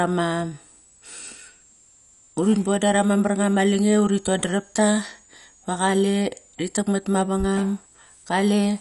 ama urin boda rama mar nga ma lange, ma vangam, qale